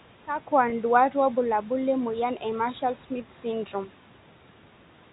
Kakwa nduat wobulabul le moyian e Marshall smith syndrome?